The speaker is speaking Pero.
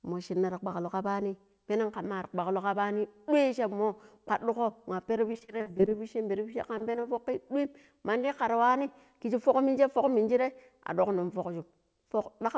mo shinar kwaklo kapani penan kama kwaklo kapanin ɗuai sha moi kwaɗugo wa pero pichira pero piche pero piche kan peno fuki ɗuai mandi kar wanni kijji fuk minje fuk minjire a ɗuk nin fuk shum fuk ɗaƙam